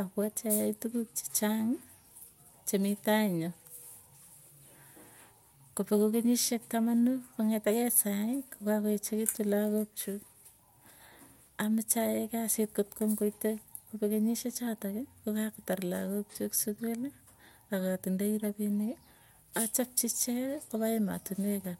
apwati ayae tukuk chechang chemii tai nyoo. Kopeku kenyishek tamanu kong'etee sai kokakoechekitu lagookchuk ameche ayai kasit kotko ngoite kopek kenyishe chotoki, kokakotar lakook chuk sukuli. Akatindoi rapiniki achapchi icheki kopa emotinwek ap